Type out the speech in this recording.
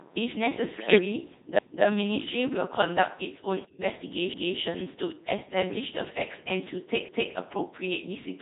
if necessary the ministry will conduct its own investigations to establish the facts and to take appropriate